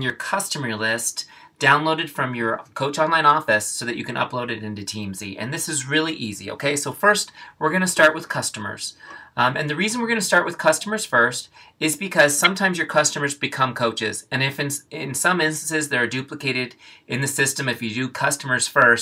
your customer list downloaded from your Coach Online Office so that you can upload it into Teamzy. And this is really easy, okay? So first, we're going to start with customers. Um, and the reason we're going to start with customers first is because sometimes your customers become coaches. And if in, in some instances they're duplicated in the system, if you do customers first,